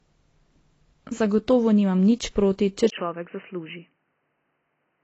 Zagotovo nimam nič proti, če človek zasluži.